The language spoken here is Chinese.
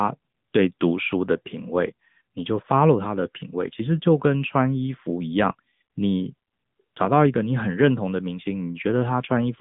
对读书的品味，你就发露他的品味。其实就跟穿衣服一样，你找到一个你很认同的明星，你觉得他穿衣服